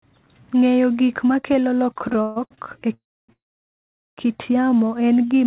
Ng'eyo gik makelo lokruok e kit yamo en gima